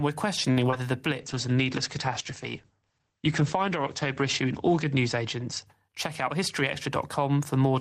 we're questioning whether the Blitz was a needless catastrophe. You can find our October issue in all good newsagents Check out historyextra.com for more